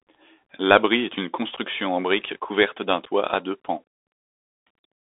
L'abri est une construction en briques couverte d'un toit à deux pans.